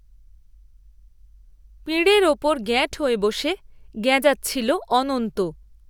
পিঁড়ের ওপর গ্যাঁট হয়ে বসে গ্যাঁজাচ্ছিল, অনন্ত